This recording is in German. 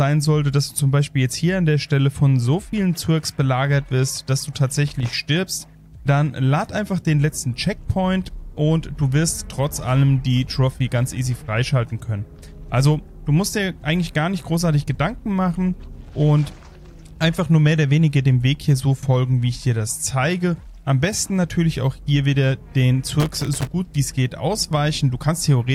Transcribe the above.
sein sollte, dass du zum Beispiel jetzt hier an der Stelle von so vielen Zurks belagert wirst, dass du tatsächlich stirbst, dann lad einfach den letzten Checkpoint und du wirst trotz allem die Trophy ganz easy freischalten können. Also du musst dir eigentlich gar nicht großartig Gedanken machen und einfach nur mehr oder weniger dem Weg hier so folgen, wie ich dir das zeige. Am besten natürlich auch hier wieder den Zirks so gut wie es geht ausweichen. Du kannst theoretisch